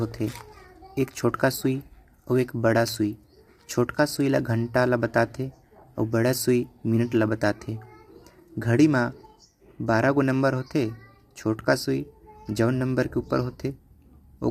होते। एक छोटा सुई एक बड़ा सुई छोटा सुई घंटा ल बताते। आऊ बड़ा सुई मिनट ल बताते घड़ी म बारा गो नंबर होते। छोटका सुई जो नबर के ऊपर होते